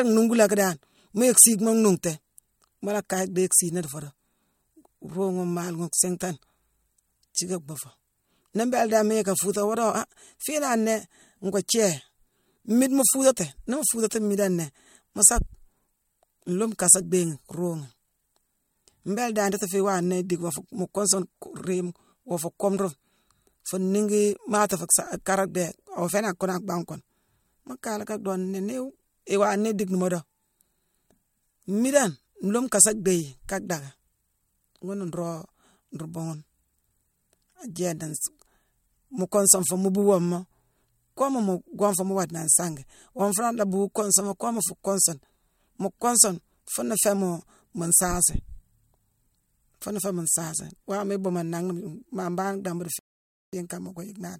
nuuku lacki dan, mu yick siikma nhuunkté, mu la kaye dééye siina dii foodo ruu ghune maale ghune siinghtane, jiické bhuu foo. Nii mbéélé dan mu yick a fuuté mu doo han fiinaagh nnéé ngoo jééyé. Mmiide mu footati. Nii mu fuutati mmiidangh nnéé, mu sa-nloome kaasa dhééye ghi, ruu ghi. Mbéélé dan ndiiti fii iwaané idick woo fuu-mukuunsune-ku-riime woo fuu kuumrune: fuu nniigi maati fuu sa-kaara dhéé awoo fééni ghuna ak bhaangh ghune. Mu kaye léé ka dhoo: nnii nii-wuu-iwaana idick dii moodo, mmiidangh, nloome kaasa dhééye yi ka dhaacka. Ghuna nroog nruu bhuughune aa jééna-nsuck-mu kuunsune fuune mu bhuu womma coomu mu gongfu mu boodeni an sangi. Wonfu dan la buu kuunsuma coomu fuu kuunsune. Mu kuunsune fuuna féé mu nsaasi, fuuna féé mu nsaasi. Waama ibuumoni, nanghna-mu-buu. Maa mbangh dhambu dii fiine kama goo yick nani.